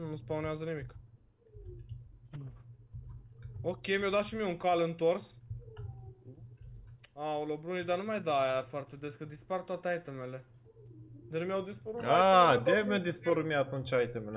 Nu, nu spawnează nimic. Ok, mi a dat și mie un cal întors. Aoleu, Bruni, dar nu mai da aia foarte des, că dispar toate itemele. Dar mi-au dispărut Ah, de mi-au dispărut mie atunci itemele.